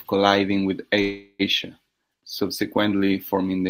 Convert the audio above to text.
colliding with Asia, subsequently forming